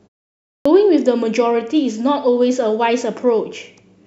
going with the majority is not always a wise approach